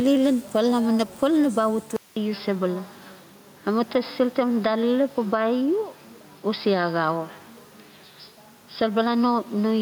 xale lan pal amuina pal naba awatwat yu sebula, bia mu uta sisil taman dan larap u baii u. u se axau sol bela nono